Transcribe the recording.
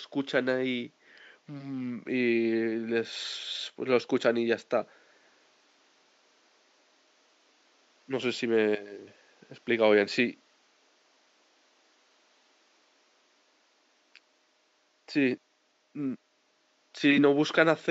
escuchan ahí mm, y les, pues lo escuchan y ya está. No sé si me he explicado bien. Sí, sí. mm, Si no buscan